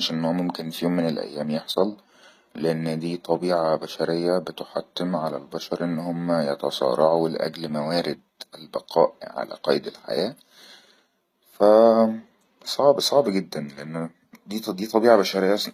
أنه ممكن فيه من الأيام يحصل لأنه دي طبيعة بشرية بتحتم على البشر أنهم يتصارعوا لأجل موارد البقاء على قيد الحياة فصعب-صعب جدن لأن دي طبيعة بشرية